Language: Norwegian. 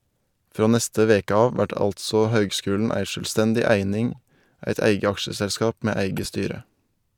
Frå neste veke av vert altså høgskulen ei sjølvstendig eining, eit eige aksjeselskap med eige styre.